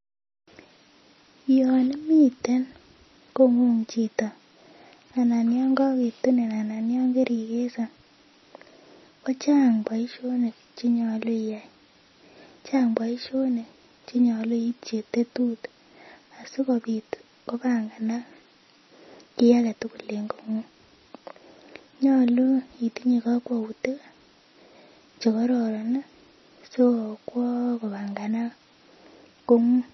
Yoon imiten kong'ung chito anan yoon kokitunin anan yoon korikese kochang boishonik chenyolu iyaii, chang boishonik chenyolu iibji tetutik asikobit kobanganak kii aketukul en kong'ung, nyolu itinye kokwoutik chekororon sikobanganak kong'ung,